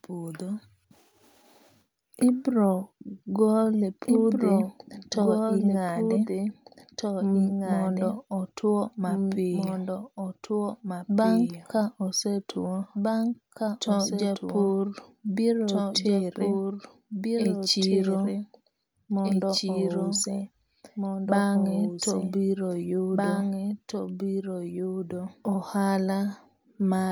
puodho, ibro pudhe to ing'ade mondo otuwo mapiyo. Bang' ka osetuwo to japur biro tere e chiro mondo ouse, bang'e to obiro yudo